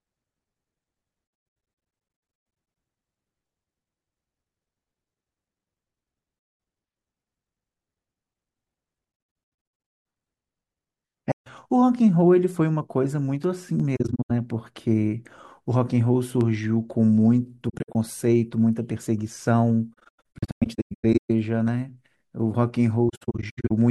É, o rock and roll ele foi uma coisa muito assim mesmo, né? Porque o rock and roll surgiu com muito preconceito, muita perseguição, principalmente da igreja, né? O rock and roll surgiu muito